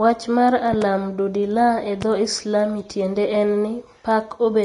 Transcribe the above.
Wach mar Alhamdulillah e dho Islami tiende en ni "Pak obed